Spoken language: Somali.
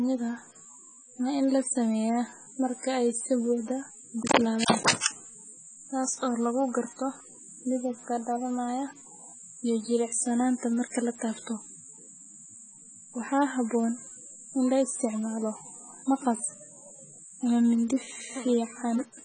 yaanyada waa in la sameeyaa marka ay si buuxda u bislaadaan, taasoo lagu garto midabka dhalaalaya iyo jilicsanaanta marka la taabto. Waxaa habboon in la isticmaalo maqas ama mindi fiiqan